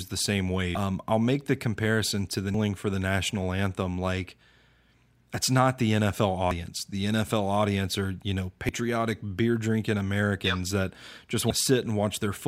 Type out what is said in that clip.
the same way, um, I'll make the comparison to the kneeling for the national anthem. Like that's not the NFL audience. The NFL audience are, you know, patriotic beer drinking Americans yep. that just want yep. sit and watch their